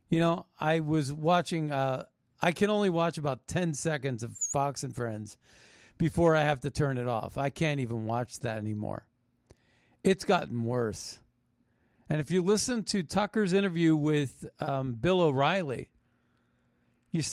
You know, I was watching, uh, I can only watch about 10 seconds of Fox and Friends before I have to turn it off. I can't even watch that anymore. It's gotten worse. And if you listen to Tucker's interview with um, Bill O'Reilly, you